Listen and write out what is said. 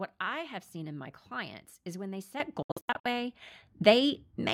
what I have seen in my clients is when they set goals that way, they may